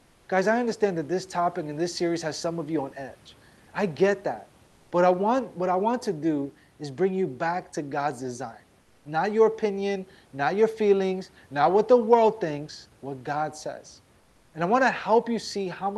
guys, I understand that this topic in this series has some of you on edge. I get that. But I want what I want to do is bring you back to God's design. Not your opinion, not your feelings, not what the world thinks, what God says. And I want to help you see how